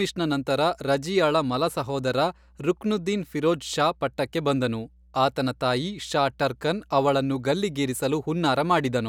ನಂತರ, ರಜಿಯಾಳ ಮಲ ಸಹೋದರ ರುಕ್ನುದ್ದೀನ್ ಫಿರೋಜ್ ಷಾ ಪಟ್ಟಕ್ಕೆ ಬಂದನು, ಆತನ ತಾಯಿ ಶಾ ಟರ್ಕನ್ ಅವಳನ್ನು ಗಲ್ಲಿಗೇರಿಸಲು ಹುನ್ನಾರ ಮಾಡಿದನು.